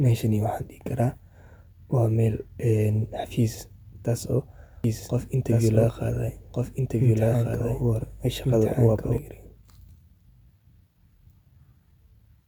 Meshaan waxaan dihii kara waa meel een xafiis taas oo of interview lagaa qadaayo. imtixaanka ogu horeeyo ee shaaqada laguu apply gaareyo.